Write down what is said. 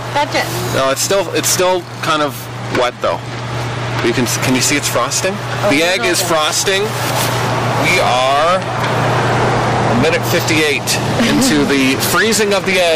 touch it. No, it's still it's still kind of wet though. But you can can you see it's frosting? the egg is frosting. We are a minute 58 into the freezing of the egg